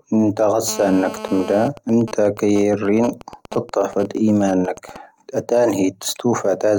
ⵏⵉⵏⵜⴰⴰ ⵇⴰⵙⴰⵏⴰ ⵏⴰⴽⵜⵉⵎⴷⴰ, ⵏⵉⵏⵜⴰⴰ ⴽⴰⵢⵉⵔⵉⵏ, ⵜⴰⵜⵜⴰⴼ ⴰⴷ ⵉⵎⴰⵏⵏⴻⵜ. ⴰⵜⴰⵏ ⵀⵉⵜ, ⵙⵜⵓⴼⴰ ⴰⵜ